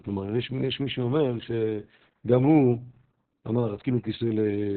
כלומר יש, יש מי שאומר שגם הוא אמר התקינו כיסא אה, ל...